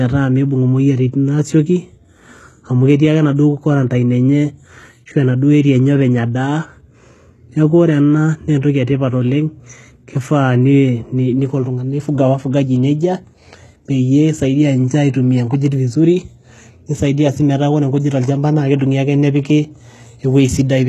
metaa mibung imoyiaritin asioki amu ketii ake enaduo quarantine enye ashu enaduo area enye openy edaa neeku ore ena naa entoki etipat oleng kifaa nii nifuga wafugaji nejia peyie eisaidia ninche aitumia inkujit vizuri nisaidia sii meta wore nkujit tolchamba naa kedung'i ake nepiki ewueji sidai